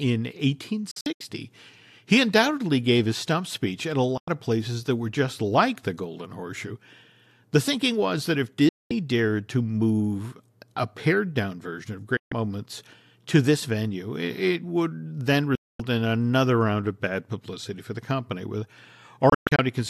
in 1860, he undoubtedly gave his stump speech at a lot of places that were just like the Golden Horseshoe. The thinking was that if Disney dared to move a pared down version of Great Moments to this venue, it would then result in another round of bad publicity for the company, with Orange County